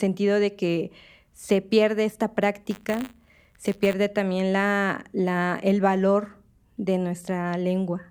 sentido de que se pierde esta práctica, se pierde también el valor de nuestra lengua,